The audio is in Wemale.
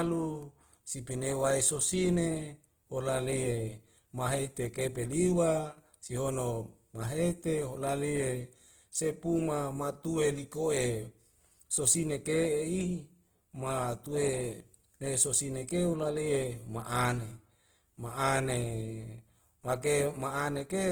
lu sipenewae sosine holalie maheteke peliwa sihono mahete olalie sepuma matua nikoe sosine ke e'i matua nesosinekeu lalie ma'ane ma'ane make ma'aneke